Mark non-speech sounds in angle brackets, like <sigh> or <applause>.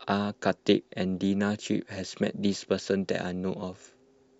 <unintelligible> Khatib and Lina Chiam has met this person that I know of